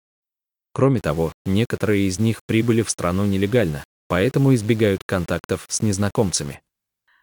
Кроме того, некоторые из них прибыли в страну нелегально, поэтому избегают контактов с незнакомцами.